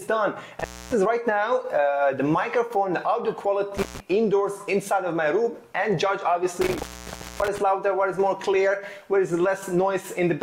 done. is right now uh, the microphone, the audio quality indoors inside of my room, and judge obviously louder, what is more clear, where is less noise in the